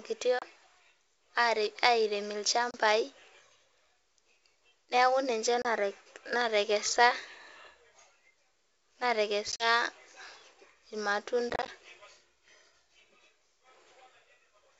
aarem ilchambai neeku ninche naatekesa naatekesa irmatunda.